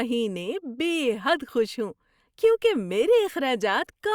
مہینے بے حد خوش ہوں کیونکہ میرے اخراجات